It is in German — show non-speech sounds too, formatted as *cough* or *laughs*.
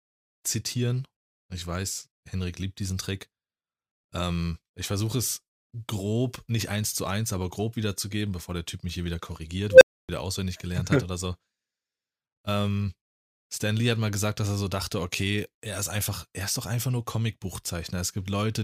zitieren. Ich weiß, Henrik liebt diesen Trick. Ähm, ich versuche es grob, nicht eins zu eins, aber grob wiederzugeben, bevor der Typ mich hier wieder korrigiert, wieder auswendig gelernt hat *laughs* oder so. Ähm, Stan Lee hat mal gesagt, dass er so dachte, okay, er ist einfach, er ist doch einfach nur Comicbuchzeichner. Es gibt Leute,